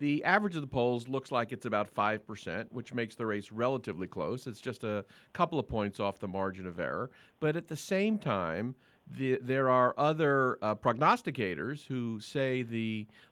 the average of the polls looks like it's about 5%, which makes the race relatively close. It's just a couple of points off the margin of error. But at the same time, the, there are other uh, prognosticators who say the